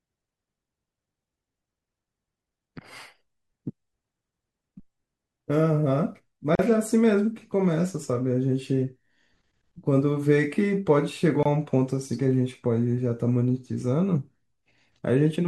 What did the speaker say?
Aham. Mas é assim mesmo que começa, sabe? A gente, quando vê que pode chegar a um ponto assim que a gente pode já estar monetizando, a gente não